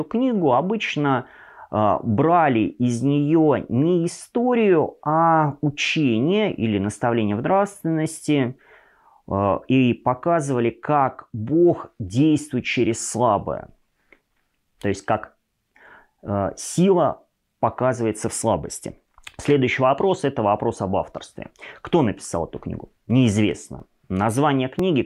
книгу, обычно а, брали из нее не историю, а учение или наставление в нравственности а, и показывали, как Бог действует через слабое. То есть, как а, сила показывается в слабости. Следующий вопрос – это вопрос об авторстве. Кто написал эту книгу? Неизвестно. Название книги,